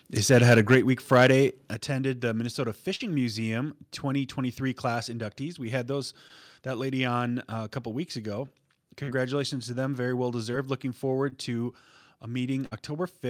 They said, had a great week Friday, attended the Minnesota Fishing Museum 2023 class inductees. We had those, that lady on uh, a couple weeks ago. Congratulations to them. Very well deserved. Looking forward to a meeting October